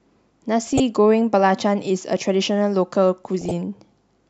Nasi Goreng Belacan is a traditional local cuisine